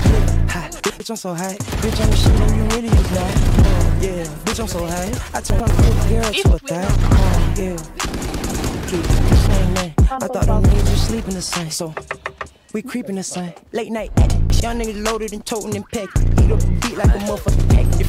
click. Hot, bitch, I'm so hot. Bitch, I'm the shit and you really is not. yeah, bitch, I'm so hot. I turn a fifth girl to a thot. Uh, yeah. Keep the same man. I thought them niggas were sleeping the same, so. We creepin' the sun, Late night action. Y'all niggas loaded and totin' and packed. Eat up a beat like a motherfucker pack. Your